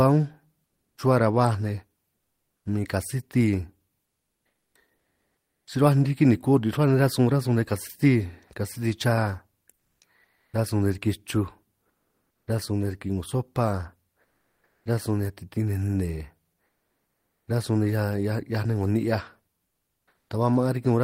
unj, rruhua ran baj nej min kasiti si rruhuaj ni riki niko nin' rruhua nej rasun ranj sun nej, kasiti kasiti cha ranj sun nej riki chuj ranj sun nej riki 'ngo sopa, ranj sun nej riki nne ranj sun nej ñan 'hiaj nej 'ngo ni'hiaj, ta ba maan riki 'ngo